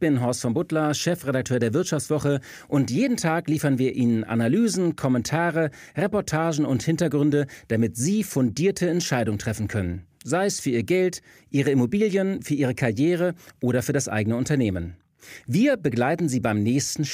bin Horst von Butler, Chefredakteur der Wirtschaftswoche und jeden Tag liefern wir Ihnen Analysen, Kommentare, Reportagen und Hintergründe, damit Sie fundierte Entscheidungen treffen können. Sei es für Ihr Geld, Ihre Immobilien, für Ihre Karriere oder für das eigene Unternehmen. Wir begleiten Sie beim nächsten